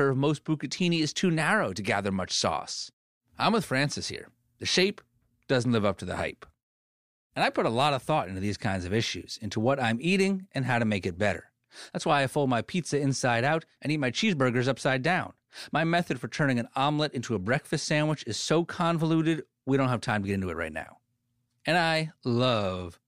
of most bucatini is too narrow to gather much sauce. I'm with Francis here. The shape doesn't live up to the hype. And I put a lot of thought into these kinds of issues, into what I'm eating and how to make it better. That's why I fold my pizza inside out and eat my cheeseburgers upside down. My method for turning an omelet into a breakfast sandwich is so convoluted, we don't have time to get into it right now. And I love